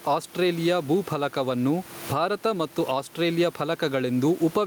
Australia ಭೂಫಲಕವನ್ನು, ಭಾರತ ಮತ್ತು Australia ಫಲಕಗಳೆಂದು